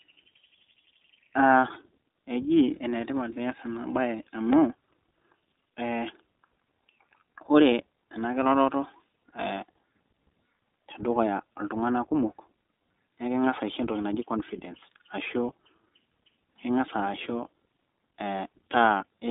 aa eji enetipat pee iyas ena bae amu, ee ore enakiroroto tedukuya iltunganak kumok naa ekincho entoki naji confidence ,amu